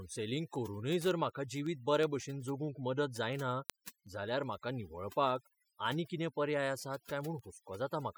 Counselling करूनय जर म्हाका जिवीत बरे भशेन जगूंक मदत जायना जाल्यार म्हाका निवळपाक आनी कितें पर्याय आसात काय म्हूण हुसको जाता म्हाका.